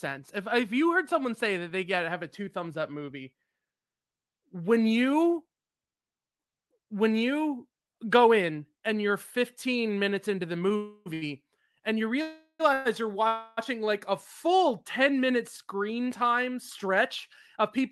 sense. If if you heard someone say that they get have a two thumbs up movie, when you when you go in and you're 15 minutes into the movie and you realize you're watching like a full 10 minute screen time stretch of people